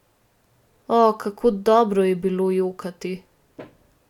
O, kako dobro je bilo jokati!